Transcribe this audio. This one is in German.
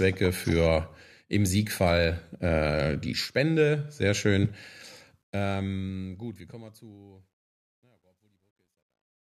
Zwecke für im Siegfall äh, die Spende. Sehr schön. Ähm, gut, wir kommen mal zu naja, obwohl die Brücke ist ja da.